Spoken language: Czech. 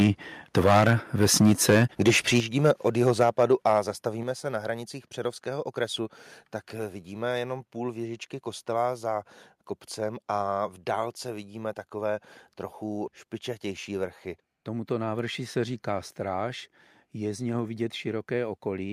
tvar vesnice. Když přijíždíme od jeho západu a zastavíme se na hranicích Přerovského okresu, tak vidíme jenom půl věžičky kostela za kopcem a v dálce vidíme takové trochu špičatější vrchy. Tomuto návrší se říká stráž, je z něho vidět široké okolí